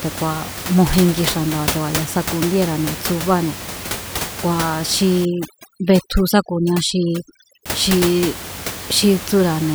te̱ku̱a̱ mojengi xa̱nda̱ba̱ te̱ku̱a̱ ya̱ sakundíéra̱ne̱ tsubáne̱, kua̱ xi betju sá ku̱ni xi, xi, xi tsúra̱ne̱